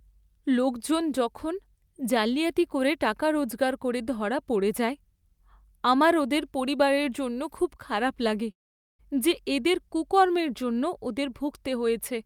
লোকজন যখন জালিয়াতি করে টাকা রোজগার করে ধরা পড়ে যায়, আমার ওদের পরিবারের জন্য খুব খারাপ লাগে, যে এদের কুকর্মের জন্য ওদের ভুগতে হয়েছে।